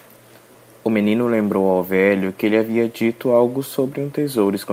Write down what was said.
O menino lembrou ao velho que ele havia dito algo sobre um tesouro